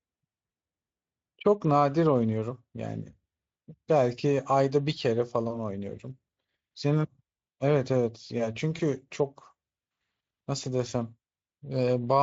Çok nadir oynuyorum yani. Belki ayda bir kere falan oynuyorum. Senin evet evet ya çünkü çok nasıl desem e,